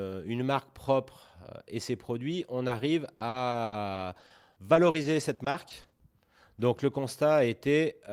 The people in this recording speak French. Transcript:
une, marque propre et ses produits, on arrive à valoriser cette marque. Donc le constat était,